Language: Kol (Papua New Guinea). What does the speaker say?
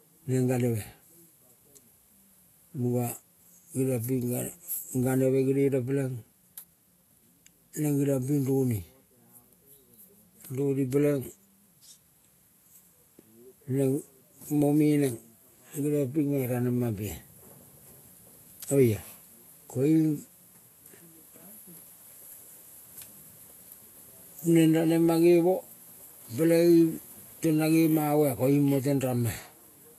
Neng ganebea, munga geniong ping gane, ganeve genene peleng neng geniang pi roni. Roni peleng neng mo me neng geniang pinge ronemampea oia. Koiung nan ranema ngemo peleing tona gema ma koiung moteng ram-a.